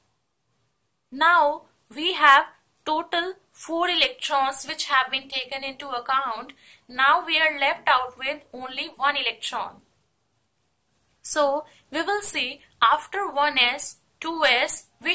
Now we have total 4 electrons which have been taken into account. Now we are left out with only 1 electron. So we will see after 1s, 2s which